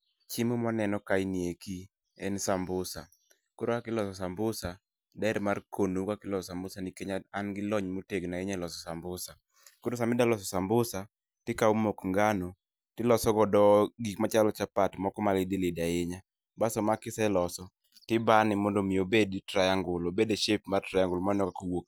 Chiemo ma waneno kae ni eki en sambusa, koro kaka iloso sambusa, daher mar kono u kaka iloso sambusa nikech an gi lony motegno ahinya e loso sambusa. Koro sama ida loso sambusa to ikao mok ngano, tiloso godo gik machalo chapat moko ma lidi lidi ahinya. Baso ma kiseloso, tibane mondo mi obed triangle obed e shape mar triangle ma aneno kaka owuok